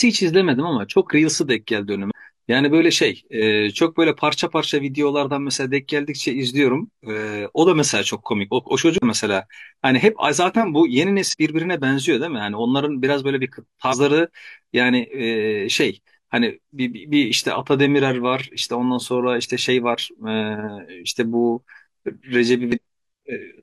hiç izlemedim ama çok Reels'ı denk geldi önüme. Yani böyle şey, e, çok böyle parça parça videolardan mesela denk geldikçe izliyorum. E, o da mesela çok komik. O, o çocuk mesela hani hep zaten bu yeni nesil birbirine benziyor değil mi? Hani onların biraz böyle bir tarzları yani e, şey hani bir, bir, bir işte Ata Demirer var işte ondan sonra işte şey var e, işte bu Recep İvedik'i